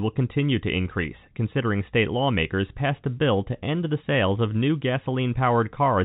will continue to increase, considering state lawmakers passed a bill to end the sales of new gasoline powered cars